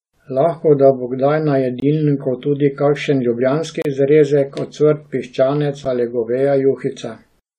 Lahko da bo kdaj na jedilniku tudi kakšen ljubljanski zrezek, ocvrt piščanec ali goveja juhica ...